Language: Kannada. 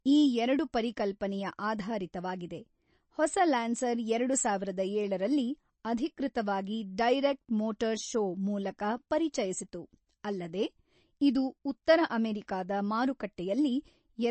ಈ ಎರಡು ಪರಿಕಲ್ಪನೆಯ ಆಧಾರಿತವಾಗಿದೆ ಹೊಸ ಲ್ಯಾನ್ಸರ್ ಎರಡು ಸಾವಿರದ ಏಳರಲ್ಲಿ ಅಧಿಕೃತವಾಗಿ ಡೈರೆಕ್ಟ್ ಮೋಟರ್ ಶೋ ಮೂಲಕ ಪರಿಚಯಿಸಿತು ಅಲ್ಲದೆ ಇದು ಉತ್ತರ ಅಮೆರಿಕಾದ ಮಾರುಕಟ್ಟೆಯಲ್ಲಿ